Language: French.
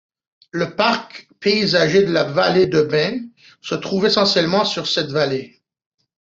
Le parc paysager de la vallée de Binn se trouve essentiellement sur cette vallée.